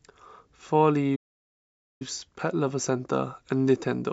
four Leaves Pet Lovers Centre and Nintendo